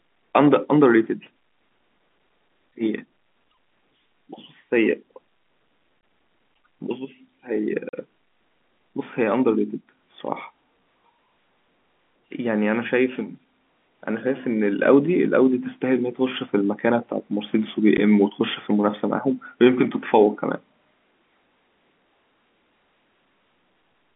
أندر أندر ريتد هي بص بص هي بص بص هي بص هي أندر ريتد الصراحة يعني أنا شايف إن أنا شايف إن الأودي الأودي تستاهل إن هي تخش في المكانة بتاعت مرسيدس وبي إم وتخش في المنافسة معاهم ويمكن تتفوق كمان